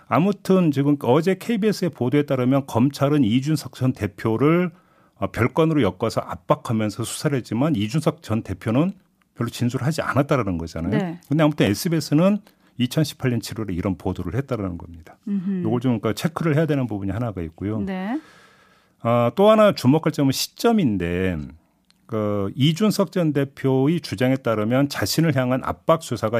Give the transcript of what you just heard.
아무튼 지금 어제 KBS의 보도에 따르면 검찰은 이준석 전 대표를 어, 별건으로 엮어서 압박하면서 수사를 했지만 이준석 전 대표는 별로 진술을 하지 않았다라는 거잖아요. 네. 근데 아무튼 SBS는 2018년 7월에 이런 보도를 했다라는 겁니다. 음흠. 이걸 좀 그러니까 체크를 해야 되는 부분이 하나가 있고요. 네. 아, 또 하나 주목할 점은 시점인데 그 이준석 전 대표의 주장에 따르면 자신을 향한 압박 수사가